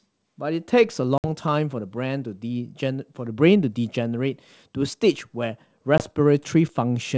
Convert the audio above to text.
but it takes a long time for the brain to for the brain to degenerate to a stage where respiratory functions